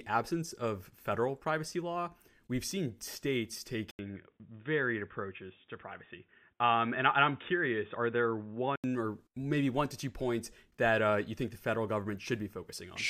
absence of federal privacy law we've seen states taking varied approaches to privacy um, and, I, am curious, are there one or maybe one to two points that uh, you think the federal government should be focusing on?